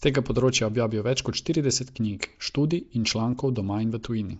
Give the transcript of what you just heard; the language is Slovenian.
tega področja je objavil več kot štirideset knjig, študij in člankov doma in v tujini.